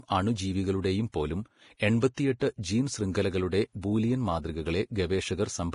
അണുജീവികളുടെയുംപോലും, എൺപത്തിയെട്ട് ജീൻശൃംഖലകളുടെ ബൂലിയൻ മാതൃകകളെ ഗവേഷകർ